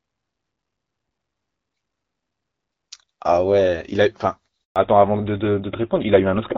Ah ouais, il a... Enfin, attends, avant de, de- de te répondre, il a eu un Oscar,